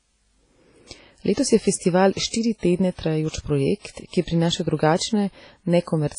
Letos je festival štiri tedne trajajoč projekt, ki prinaša drugačne,